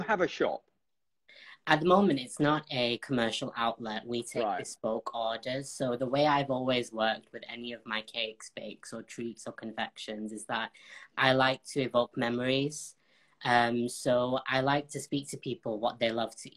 have a shop? At the moment, it's not a commercial outlet. We take right. bespoke orders. So, the way I've always worked with any of my cakes, bakes, or treats or confections is that I like to evoke memories. Um, so I like to speak to people what they love to